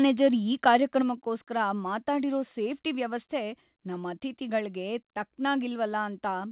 manager ಈ ಕಾರ್ಯಕ್ರಮಕ್ಕೋಸ್ಕರ ಮಾತಾಡಿರೋ ಸೇಫ್ಟಿ ವ್ಯವಸ್ಥೆ ನಮ್ ಅತಿಥಿಗಳ್ಗೆ ತಕ್ಕನಾಗಿಲ್ವಲ ಅಂತ